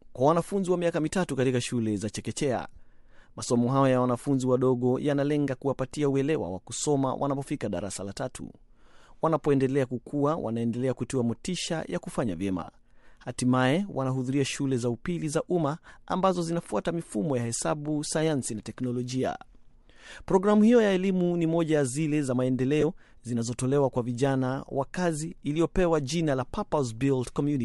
kwa wanafunzi wa miaka mitatu katika shule za chekechea. Masomo hayo ya wanafunzi wadogo yanalenga kuwapatia uelewa wa kusoma wanapofika darasa la tatu. Wanapoendelea kukua, wanaendelea kutiwa motisha ya kufanya vyema. Hatimaye wanahudhuria shule za upili za umma ambazo zinafuata mifumo ya hesabu, sayansi na teknolojia. Programu hiyo ya elimu ni moja ya zile za maendeleo zinazotolewa kwa vijana wa kazi iliyopewa jina la Purpose Built Community.